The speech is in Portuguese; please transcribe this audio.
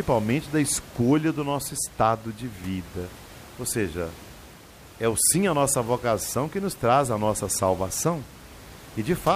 principalmente da escolha do nosso estado de vida. Ou seja, é o sim à nossa vocação que nos traz a nossa salvação. E de